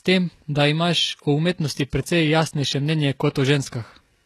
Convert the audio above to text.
tem da imaš o umetnosti precej jasnejše mnenje kot o ženskah.